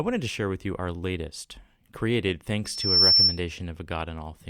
wanted to share with you our latest, created thanks to a recommendation of a God in All